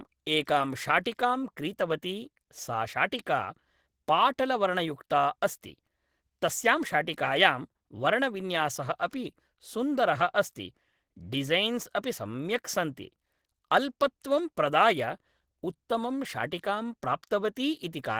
एकां शाटिकां क्रीतवति सा शाटिका पाटलवर्णयुक्ता अस्ति तस्यां शाटिकायां वर्णविन्यासः अपि सुन्दरः अस्ति डिज़ैन्स् अपि सम्यक् सन्ति । अल्पत्वं प्रदाय उत्तमं शाटिकाम् प्राप्तवती इति